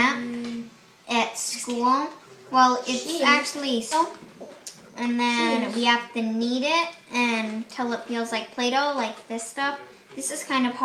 at school. Well, it's Jeez. actually dough. And then Jeez. we have to knead it until it feels like Play-Doh, like this stuff. This is kind of